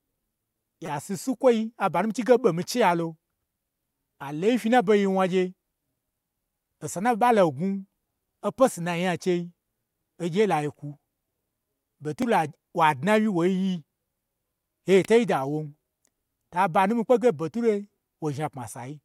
ya si n sukwoi, aba nu n michige ɓo n mii cheya lo, alo yi fyi n na la baho yi wnagye, osa n naɓo ɓalo ai gnwu ope, sinai nya n chei, oye lami lai kwu, beture wa dna wyi woi yi, he to yi da ya won, to aba nu n mii kpe ge beture wa zhna pma n sayi,